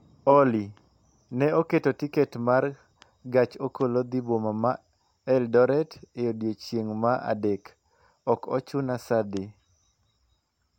Olly, ne aketo tiket ma gach okolo dhi boma ma Eldoret e odiechieng' ma adek, ok ochuna saa adi